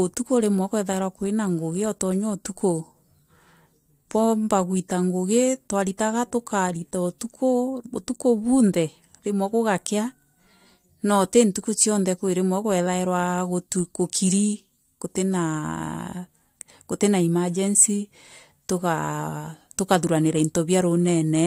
rimwe ikwethairwa kwina ngûgi otonya ûtûkû bwaûmba kûrita ngûgi, twariraga tûkarita istisikû bûnthe rimwe kiigakea no ti ntwiko aonthe kwirimwe kwathagirwa kûkiiri naa kûtina emergency tûkathiranira intobia rûnene